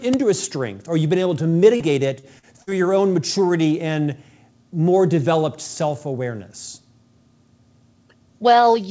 into a strength or you've been able to mitigate it through your own maturity and more developed self-awareness. Well, you